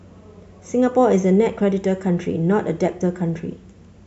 Singapore is a net creditor country not a debtor country